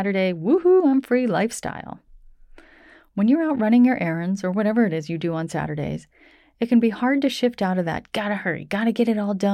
Saturday, woohoo, I'm free lifestyle. When you're out running your errands or whatever it is you do on Saturdays, it can be hard to shift out of that gotta hurry, gotta get it all done